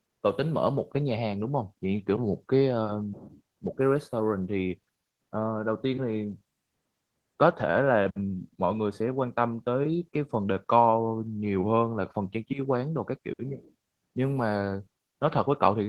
cậu tính mở một cái nhà hàng đúng không thì kiểu một cái ờ, một cái restaurant thì ờ, đầu tiên thì có thể là mọi người sẽ quan tâm tới cái phần decor nhiều hơn là phần trang trí quán đồ các kiểu như nhưng mà nói thật với cậu thì cái